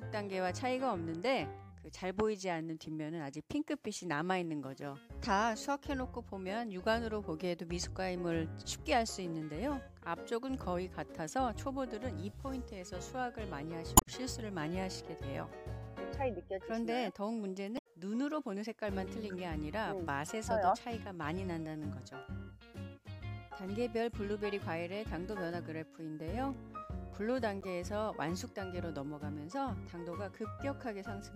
단계와 차이가 없는데 그잘 보이지 않는 뒷면은 아직 핑크빛이 남아 있는 거죠. 다 수학해 놓고 보면 육안으로 보기에도 미숫가임을 쉽게 알 수 있는데요. 앞쪽은 거의 같아서 초보들은 이 포인트에서 수학을 많이 하시고 실수를 많이 하시게 돼요. 차이 그런데 더욱 문제는 눈으로 보는 색깔만 틀린 게 아니라 네. 맛에서도 차이가 많이 난다는 거죠. 단계별 블루베리 과일의 당도 변화 그래프인데요. 블루 단계에서 완숙 단계로 넘어가면서 당도가 급격하게 상승하는